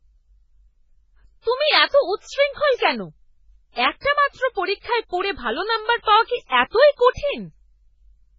তুমি এত উচ্ছৃঙ্খল কেন? একটা মাত্র পরীক্ষায় পড়ে ভালো নম্বর পাওয়া কি এতই কঠিন?